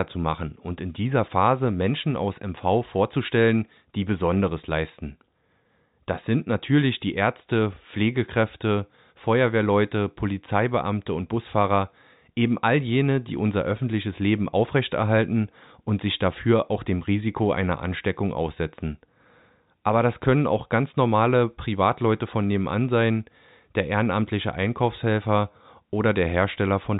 weiterzumachen und in dieser Phase Menschen aus MV vorzustellen, die Besonderes leisten. Das sind natürlich die Ärzte, Pflegekräfte, Feuerwehrleute, Polizeibeamte und Busfahrer, eben all jene, die unser öffentliches Leben aufrechterhalten und sich dafür auch dem Risiko einer Ansteckung aussetzen. Aber das können auch ganz normale Privatleute von nebenan sein, der ehrenamtliche Einkaufshelfer oder der Hersteller von